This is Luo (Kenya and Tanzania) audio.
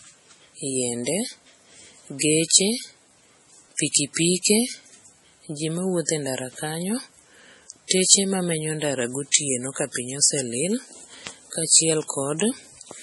yiende, geche, pikipike, ji mawuothe ndara kanyo, teche mamenyo ndara gotieno ka piny oselil, kaachiel kod